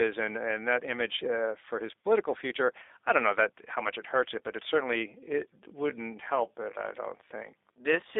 is, and, and that image uh, for his political future, I don't know that how much it hurts it, but it certainly it wouldn't help it. I don't think this